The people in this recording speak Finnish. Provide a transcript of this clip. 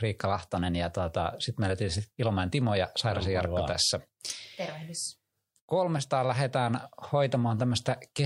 Riikka Lahtonen ja tuota, sitten meillä tietysti Ilomäen Timo ja Sairas Jarkko tässä. Tervehdys. Kolmesta lähdetään hoitamaan tämmöistä